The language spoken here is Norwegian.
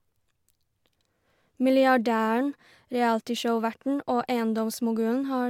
Milliardæren, realityshow-verten og eiendomsmogulen har